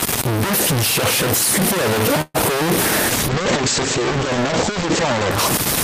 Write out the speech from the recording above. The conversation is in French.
Buffy cherche à discuter avec April mais elle se fait également projeter en l'air.